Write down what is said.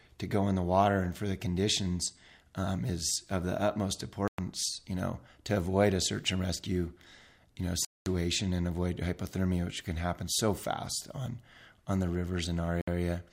to go in the water and for the conditions um, is of the utmost importance. You know, to avoid a search and rescue, you know, situation and avoid hypothermia, which can happen so fast on on the rivers in our area,